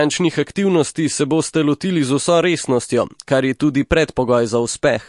finančnih aktivnosti se boste lotili z vso resnostjo, kar je tudi predpogoj za uspeh.